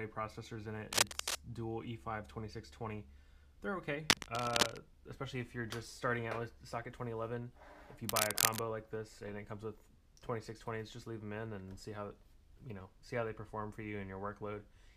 processors in it. It's dual E5 2620. They're okay, uh, especially if you're just starting out with socket 2011. If you buy a combo like this and it comes with 26 20s, just leave them in and see how you know see how they perform for you and your workload.